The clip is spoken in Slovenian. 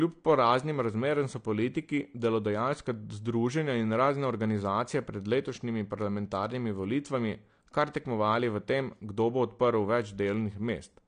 Kljub poraznim razmeram so politiki, delodajalska združenja in razne organizacije pred letošnjimi parlamentarnimi volitvami kar tekmovali v tem, kdo bo odprl več delovnih mest.